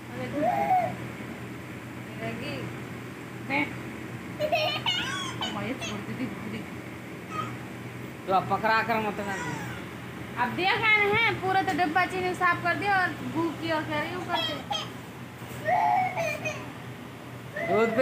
লাগে तो पकड़ा कर मत ना अब देख रहे हैं पूरा तो डिब्बा चीनी साफ कर दिया और भूख की और कह रही ऊपर दूध